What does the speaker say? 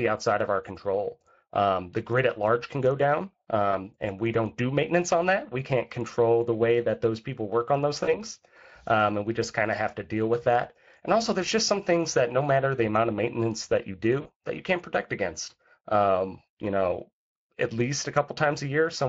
outside of our control. Um, the grid at large can go down, um, and we don't do maintenance on that. We can't control the way that those people work on those things, um, and we just kind of have to deal with that. And also, there's just some things that no matter the amount of maintenance that you do, that you can't protect against. Um, you know, at least a couple times a year, someone's